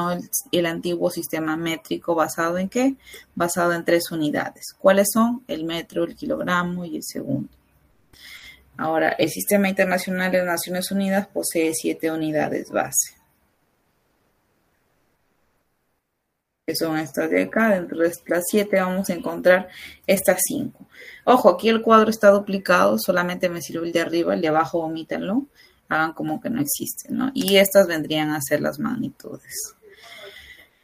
el, antiguo sistema métrico basado en qué? Basado en tres unidades. ¿Cuáles son? El metro, el kilogramo y el segundo. Ahora, el Sistema Internacional de Naciones Unidas posee siete unidades base. Que son estas de acá, dentro de las siete vamos a encontrar estas cinco. Ojo, aquí el cuadro está duplicado, solamente me sirve el de arriba, el de abajo omítanlo, hagan como que no existen, ¿no? Y estas vendrían a ser las magnitudes.